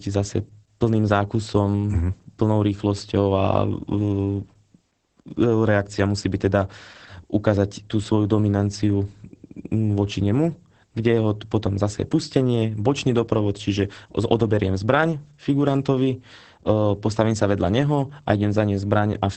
zase plným zákusom, mm-hmm. plnou rýchlosťou a e, reakcia musí byť teda ukázať tú svoju dominanciu voči nemu, kde ho potom zase pustenie, bočný doprovod, čiže odoberiem zbraň figurantovi, postavím sa vedľa neho a idem za ne zbraň a